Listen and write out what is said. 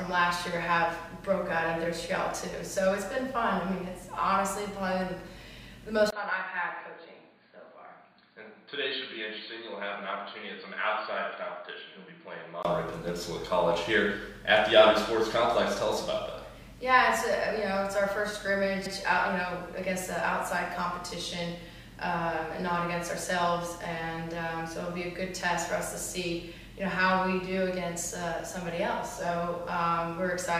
from last year have broke out of their shell too. So it's been fun. I mean, it's honestly probably the, the most fun I've had coaching so far. And today should be interesting. You'll have an opportunity at some outside competition. You'll be playing Monterey Peninsula College here at the Otter Sports Complex. Tell us about that. Yeah, it's a, you know it's our first scrimmage out you know against the outside competition, um, not against ourselves, and um, so it'll be a good test for us to see you know how we do against uh, somebody else. So um, we're excited